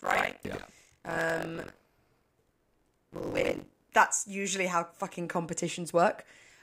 right, yeah, um, will win. That's usually how fucking competitions work.